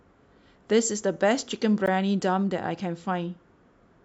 this is the best Chicken Briyani Dum that I can find